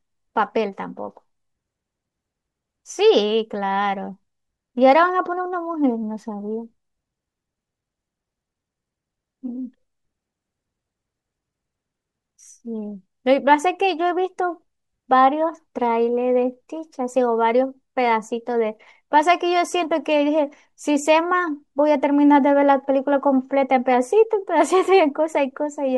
papel tampoco. Sí, claro. Y ahora van a poner una mujer, no sabía. Mm, Sí. Lo que pasa es que yo he visto varios trailers de Stitch, así, o varios pedacitos de. Pasa que yo siento que dije, si sé más, voy a terminar de ver la película completa en pedacitos, en pedacitos, y en cosas y cosas y